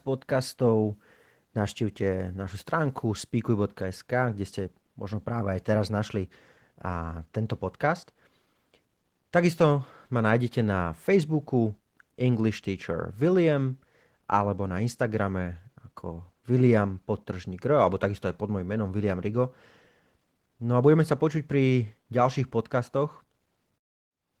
podcastov naštívte našu stránku speakuj.sk, kde ste možno práve aj teraz našli a, tento podcast. Takisto ma nájdete na Facebooku English Teacher William alebo na Instagrame ako William Podtržník R, alebo takisto aj pod môjim menom William Rigo No a budeme sa počuť pri ďalších podcastoch.